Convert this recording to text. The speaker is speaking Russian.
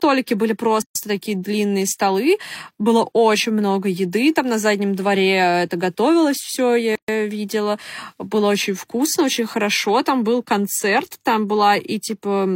столики, были просто такие длинные столы. Было очень много еды. Там на заднем дворе это готовилось все, я видела. Было очень вкусно, очень хорошо. Там был концерт, там была и типа